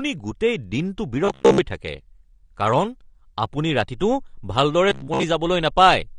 গোটেই দিনটো বিৰক্ত হৈ থাকে কাৰণ আপুনি ৰাতিটো ভালদৰে টোপনি যাবলৈ নাপায়।